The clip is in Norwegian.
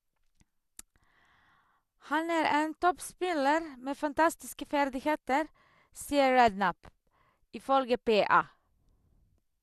Han er en toppspiller med fantastiske ferdigheter, sier Redknapp, ifølge PA.